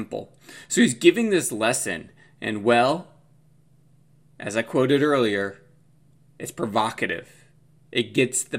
temple. So he's giving this lesson, and well, as I quoted earlier, it's provocative. It gets the